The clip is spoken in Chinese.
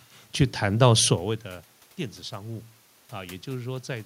去谈到所谓的电子商务啊，也就是说，在